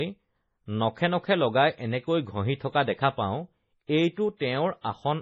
uhh নখে নখে লগাই এনেকৈ ঘহি থকা দেখা পাওঁ এইটো তেওঁৰ আসন